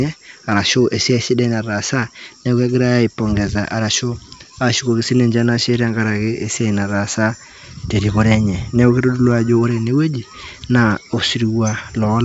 ashu esiai sidai natasaa niaku kegirae aipongesa ashu aisho ninye anashe tesiai sidai natasa terikore enye niaku kitodolu ajo ore eneweuji na osirua